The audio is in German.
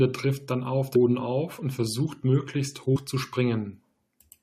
trifft dann auf Boden auf und versucht möglichst hoch zu springen.